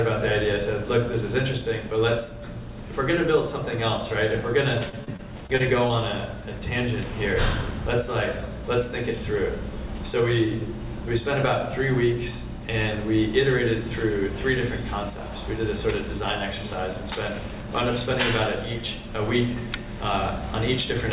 about the idea. I said, look, this is interesting, but let's, if we're gonna build something else, right? If we're gonna, gonna go on a, a tangent here, let's like, let's think it through. So we, we spent about three weeks and we iterated through three different concepts. We did a sort of design exercise and spent, wound up spending about each a week uh, on each different